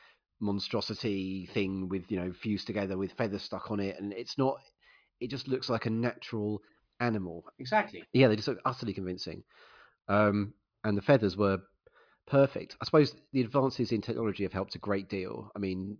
monstrosity thing with you know fused together with feathers stuck on it, and it's not. It just looks like a natural animal. Exactly. Yeah, they just look utterly convincing. Um, and the feathers were Perfect. I suppose the advances in technology have helped a great deal. I mean,